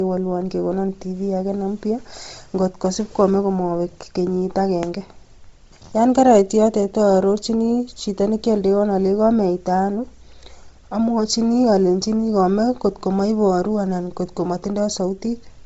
kewolwon kekonoon tv Ake neleel ngot kosib komee komobeek kenyiit agenge. Yon karait yotet ororchini, chito nekioldewon olenyii kimeita onoo, amwochini olenyini komee TV ,ngot ko moibooru anan kot klmotindoi soutiit.